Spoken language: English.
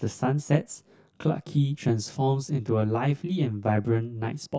the sun sets Clarke Quay transforms into a lively and vibrant night